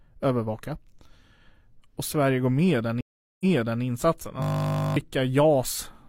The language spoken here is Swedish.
övervaka. Och Sverige går med i den insatsen. Alltså, mm. skickar JAS